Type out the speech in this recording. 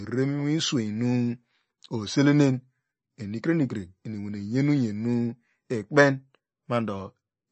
enuerese miunu useueyu nu oselena enikrenike enwwre nyen inyanu ikpen mardo